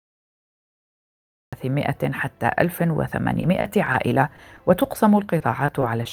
1300 حتى 1800 عائلة وتقسم القطاعات على